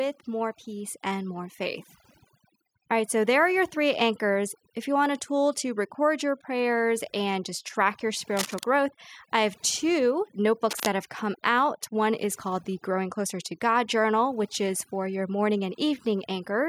with more peace and more faith. All right, so there are your three anchors. If you want a tool to record your prayers and just track your spiritual growth, I have two notebooks that have come out. One is called the Growing Closer to God Journal, which is for your morning and evening anchors.